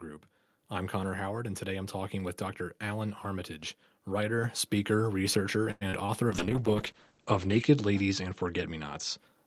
Group. I'm Connor Howard, and today I'm talking with Dr. Allan Armitage, writer, speaker, researcher, and author of the new book, Of Naked Ladies and Forget Me Nots